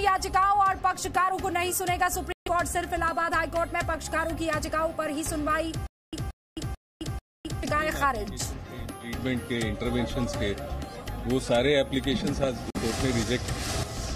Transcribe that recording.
याचिकाओं और पक्षकारों को नहीं सुनेगा सुप्रीम कोर्ट सिर्फ इलाहाबाद हाईकोर्ट में पक्षकारों की याचिकाओं पर ही सुनवाई याचिकाएं खारिज ट्रीटमेंट के इंटरवेंशन के वो सारे एप्लीकेशन आज कोर्ट ने रिजेक्ट